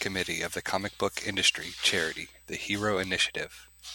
Committee of the comic-book industry charity The Hero Initiative.